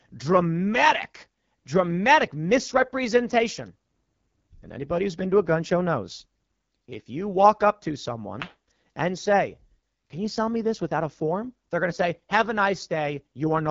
dramatic, dramatic misrepresentation. And anybody who's been to a gun show knows if you walk up to someone and say, Can you sell me this without a form? They're going to say, Have a nice day. You are no